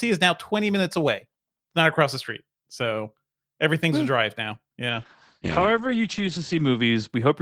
is now 20 minutes away, not across the street. So everything's mm. a drive now. Yeah. yeah. However you choose to see movies, we hope